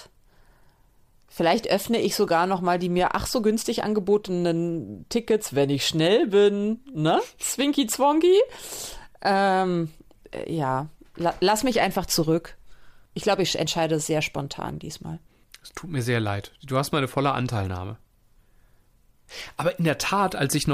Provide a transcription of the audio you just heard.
Vielleicht öffne ich sogar noch mal die mir ach so günstig angebotenen Tickets, wenn ich schnell bin, ne? Zwinky Zwonky. Ähm, äh, ja, La lass mich einfach zurück. Ich glaube, ich entscheide sehr spontan diesmal. Es tut mir sehr leid. Du hast meine volle Anteilnahme. Aber in der Tat, als ich